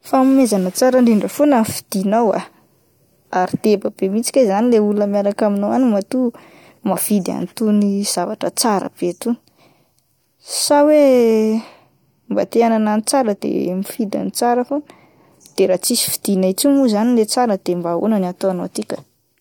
Fanomezana tsara indrindra foana no fidianao ah, ary deba be mintsy kay zany le olona miaraka aminao any matoa mahavidy an'ny itony zavatra tsara be tony, sa hoe mba te hanana ny tsara de mifidy ny tsara foana, de raha tsisy fidianay tsony moa zany le tsara de mba ahoana no ataonao ity ka?